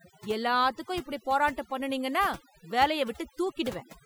எல்லாத்துக்கும் இப்படி போராட்டம் பண்ணுனீங்கனா வேலைய விட்டு தூக்கிடுவேன்